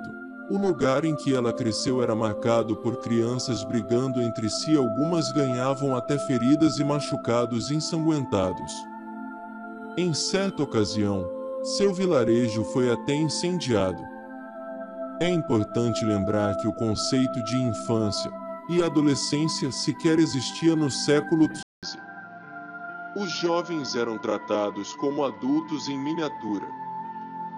o lugar em que ela cresceu era marcado por crianças brigando entre si, algumas ganhavam até feridas e machucados ensanguentados. Em certa ocasião, seu vilarejo foi até incendiado. É importante lembrar que o conceito de infância e adolescência sequer existia no século XV. Os jovens eram tratados como adultos em miniatura.